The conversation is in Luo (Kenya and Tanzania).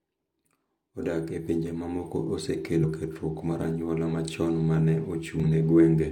Odak e pinje mamoko osekelo ketruok mar anyuola machon ma ne ochung’ne gwenge.